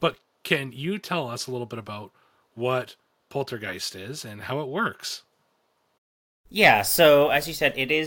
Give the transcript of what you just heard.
But can you tell us a little bit about what Poltergeist is and how it works? Yeah, so as you said, it is